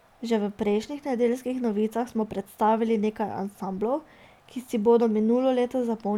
Že v prejšnjih Nedeljskih novicah smo predstavili nekaj ansamblov, ki si bodo minulo leto zapomnili